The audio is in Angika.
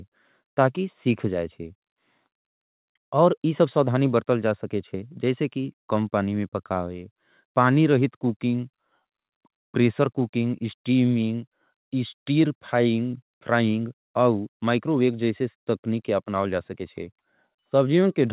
मानंग, खुज़्या cooking, steaming, stir frying. Frying आउ, माईकरो वेक्त जैसे तक्निके अपनाओ लेसके चे सबजिएंन के